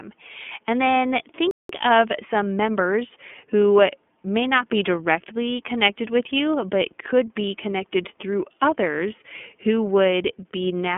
And then think of some members who may not be directly connected with you, but could be connected through others who would be